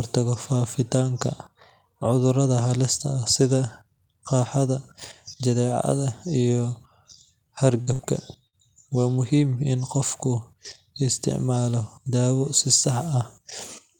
hortago faafitaanka cudurrada halista ah sida qaaxada, jadeecada, iyo hargabka. Waa muhiim in qofku isticmaalo daawo si sax ah